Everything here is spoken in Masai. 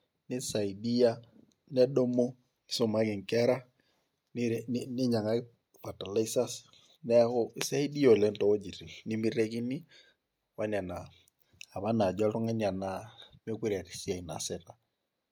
nisaidia nedumu, nisumaki nkera. ninyiang'aki fertilizer neeku isaidia oleng too wuejitin nemeitekini onena apa naajo oltungani anaa meekure eeta esiai naasita.